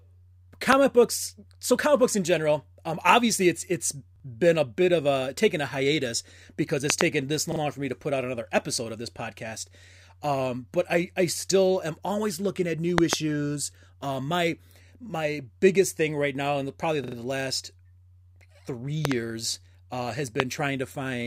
comic books. So comic books in general. Um, obviously, it's it's been a bit of a taken a hiatus because it's taken this long for me to put out another episode of this podcast. Um, but I I still am always looking at new issues. Um, my my biggest thing right now, and probably the last three years, uh, has been trying to find